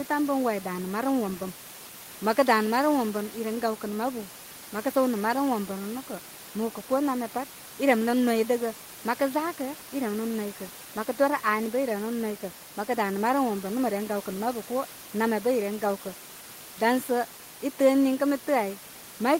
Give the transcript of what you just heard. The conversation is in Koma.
bi tanbə ən waa ai danə marəm wombəm mə kə danə marəm wombam nə mə ren gaw kə' nə mabu nam ya bə i ren gaw kə dan sə i tə'ə' niŋkə' ən mi tə'ə' ai maykə'